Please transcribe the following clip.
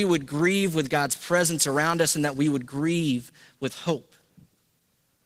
would grieve with God's presence around us, and that we would grieve with hope.